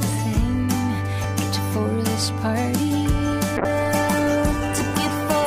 Get for this party. Ticket for